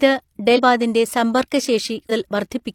ഇത് ഫരീദാബാദിന്റെ സമ്പര്‍ക്കശേഷി കൂടുതൽ വർധിപ്പിക്കും.